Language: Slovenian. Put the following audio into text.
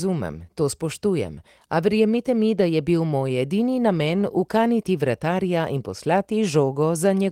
razumem, to spoštujem, a verjemite mi, da je bil moj edini namen ukaniti vratarja in poslati žogo za